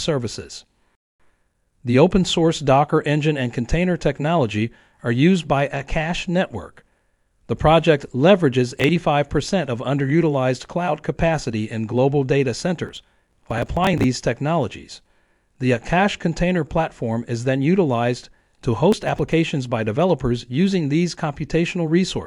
Services. The open source Docker engine and container technology are used by Akash network. The project leverages 85% of underutilized cloud capacity in global data centers by applying these technologies. The Akash container platform is then utilized to host applications by developers using these computational resources.